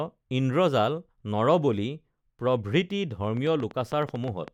ইন্দ্ৰজাল নৰ বলি প্ৰভৃতি ধৰ্মীয় লোকাচাৰ সমূহত